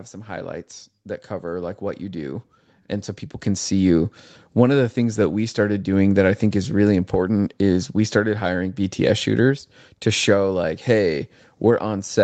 some highlights that cover like what you do and so people can see you. One of the things that we started doing that I think is really important is we started hiring BTS shooters to show like, hey, we're on